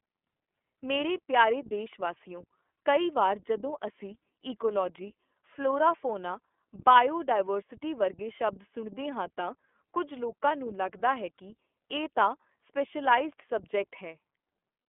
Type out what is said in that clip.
ਮੇਰੇ ਪਿਆਰੇ ਦੇਸ਼ਵਾਸੀਓ, ਕਈ ਵਾਰ ਜਦੋਂ ਅਸੀਂ ecology, flora, fauna, biodiversity ਵਰਗੇ ਸ਼ਬਦ ਸੁਣਦੇ ਹਾਂ ਤਾਂ, ਕੁੱਝ ਲੋਕਾਂ ਨੂੰ ਲੱਗਦਾ ਹੈ ਕਿ ਇਹ ਤਾਂ ਸਪੈਸ਼ਲਾਈਜ਼ਡ ਸਬਜੈਕਟ ਹੈ।